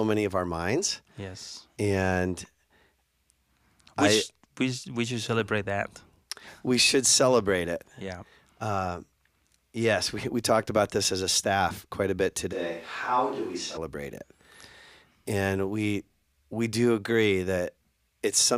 many of our minds. Yes, and we I, sh- we sh- we should celebrate that. We should celebrate it. Yeah. Uh, yes, we we talked about this as a staff quite a bit today. How do we celebrate it? And we we do agree that it's